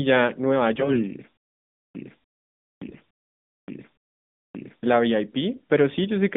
Gramilla, Nueva York. la VIP. Pero sí, yo sí